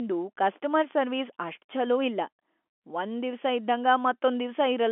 Customer service ಅಷ್ಟ್‌ ಛಲೋ ಇಲ್ಲಾ, ಒಂದ್‌ ದಿವ್ಸ ಇದ್ದಂಗ ಮತ್ತೊಂದ್‌ ದಿವ್ಸ ಇರಲ್ದು.